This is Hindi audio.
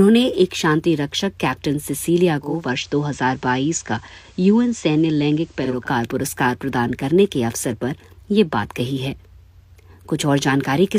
उन्होंने एक शांति रक्षक कैप्टन सिसीलिया को वर्ष 2022 का यूएन सैन्य लैंगिक पैरोकार पुरस्कार प्रदान करने के अवसर पर ये बात कही है कुछ और जानकारी के